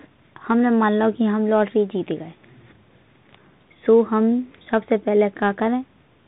हमने मान लओ कि हम लाटरी जीत गइ। सो हम सबसे पहिले का करे